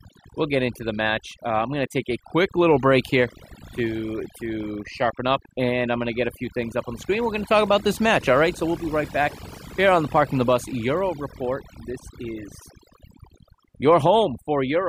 We'll get into the match. Uh, I'm going to take a quick little break here to to sharpen up and I'm going to get a few things up on the screen. We're going to talk about this match, all right? So we'll be right back here on the Parking the Bus Euro report. This is your home for Euro